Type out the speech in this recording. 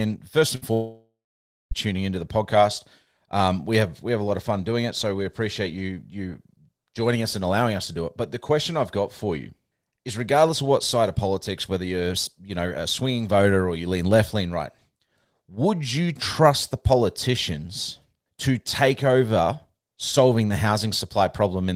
in. First and foremost, tuning into the podcast. Um, we have we have a lot of fun doing it, so we appreciate you you joining us and allowing us to do it. But the question I've got for you is, regardless of what side of politics, whether you're you know a swinging voter or you lean left, lean right, would you trust the politicians to take over solving the housing supply problem in